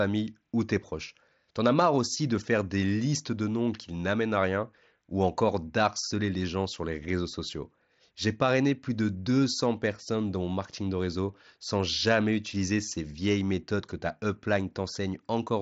famille ou tes proches. T'en as marre aussi de faire des listes de noms qui n'amènent à rien ou encore d'harceler les gens sur les réseaux sociaux. J'ai parrainé plus de 200 personnes dans mon marketing de réseau sans jamais utiliser ces vieilles méthodes que ta upline t'enseigne encore